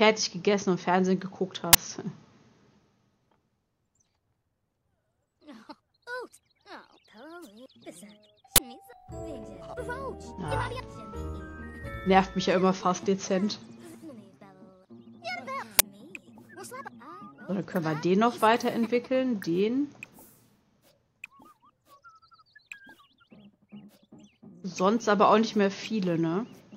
fertig gegessen und Fernsehen geguckt hast. Ja. Nervt mich ja immer fast dezent. So, dann können wir den noch weiterentwickeln. Den. Sonst aber auch nicht mehr viele, ne?